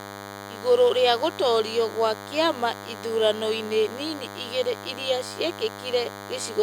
igũrũ rĩa gũtoorio gwa kĩama ithuranoinĩ nini igĩrĩ iria ciekekire gĩcigoinĩ